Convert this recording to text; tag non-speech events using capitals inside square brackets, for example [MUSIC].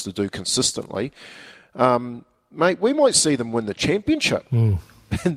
to do consistently. Um, mate, we might see them win the championship, mm. [LAUGHS] and